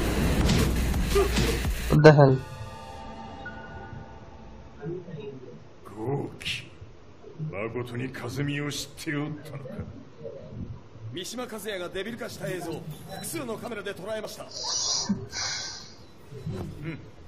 the hell? Goki, Magoto に風見を知っておったのか。三島和也がデビル化した映像複数のカメラで捉えました